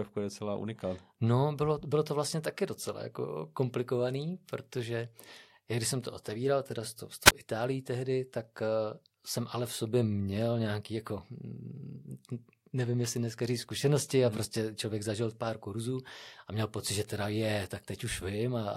je docela unikát. No, bylo, bylo to vlastně taky docela jako komplikovaný, protože když jsem to otevíral, teda s tou, s tou Itálií tehdy, tak uh, jsem ale v sobě měl nějaký jako, mm, nevím jestli dneska říct zkušenosti a hmm. prostě člověk zažil pár kurzů a měl pocit, že teda je, tak teď už vím a, a,